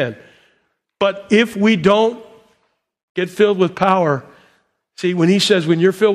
But if we don't get filled with power, see, when he says, when you're filled